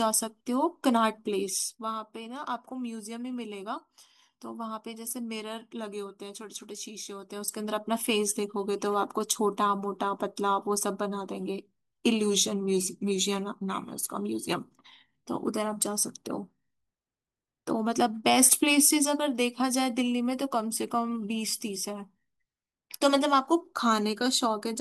जा सकते हो कनॉट प्लेस वहां पे ना आपको म्यूजियम ही मिलेगा तो वहां पे जैसे मिरर लगे होते हैं छोटे छोटे शीशे होते हैं उसके अंदर अपना फेस देखोगे तो वो आपको छोटा मोटा पतला वो सब बना देंगे इल्यूशन म्यूजियम नाम है उसका म्यूजियम तो उधर आप जा सकते हो तो मतलब बेस्ट प्लेसेस अगर देखा जाए दिल्ली में तो कम से कम बीस तीस है तो मतलब आपको खाने का शौक है